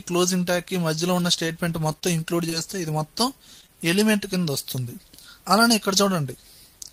closing ట్యాగ్కి మధ్యలో ఉన్న స్టేట్మెంట్ మొత్తం ఇంక్లూడ్ చేస్తే ఇది మొత్తం ఎలిమెంట్ కింద వస్తుంది అలానే ఇక్కడ చూడండి